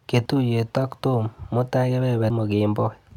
Ketesyi tuiyet ak Tom mutai kebebertap somok kemboi.